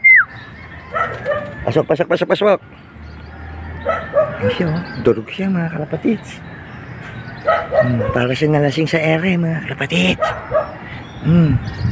Pasok, pasok, pasok, pasok. Ayun siya, oh. Durog siya mga kalapatid. Hmm, para siya nalasing sa ere mga kalapatid. Hmm,